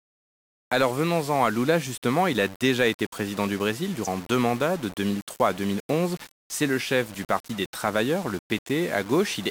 Alors venons-en à Lula, justement, il a déjà été président du Brésil durant deux mandats, de 2003 à 2011. C'est le chef du Parti des Travailleurs, le PT, à gauche. Il est